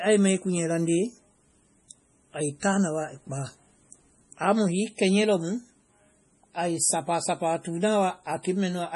a i mai kunyɛɛ laŋnde, ai táana wa kpáa, amu hiŋi kɛnyɛ lɔ mu ai sapa, sapa túu na wa a keŋ mɛnuã, a